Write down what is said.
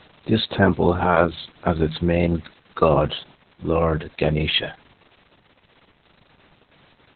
This temple has as its main god Lord Ganesha.